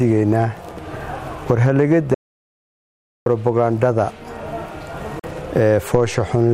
digaynaa war ha laga brobagandada ee foosha xun